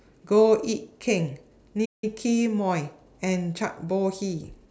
Goh Eck Kheng Nicky Moey and Zhang Bohe